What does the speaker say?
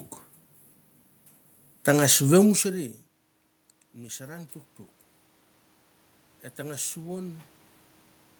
tangas vemusuri mi saran tuktuk, et tanga suvon